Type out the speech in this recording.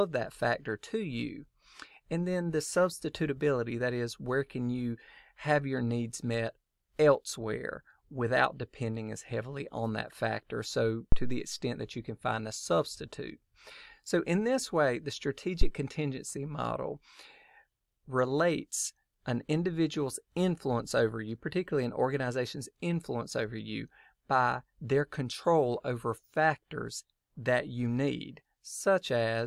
that factor to you, and then the substitutability, that is, where can you have your needs met elsewhere without depending as heavily on that factor, so to the extent that you can find a substitute. So in this way, the strategic contingency model relates an individual's influence over you, particularly an organization's influence over you, by their control over factors that you need, such as